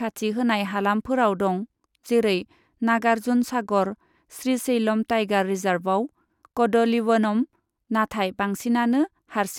रैखाथि होनाय हालामफोराव दं, जेरै नागार्जुन सागर श्रीशैलम टाइगार रिजार्वआव कदलिवनम, नाथाय बांसिनानो हारसिं